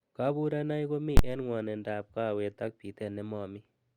Kaburunoik komi eng ngwanindo ab kawet ak bitet nemomi.